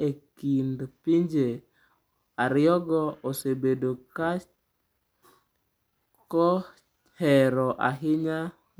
e kind pinje ariyogo osebedo kohero ahinya